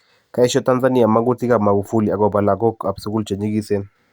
kaesho Tanzania magutik ap Magufuli agopa lagok ap sugul chenyigiseen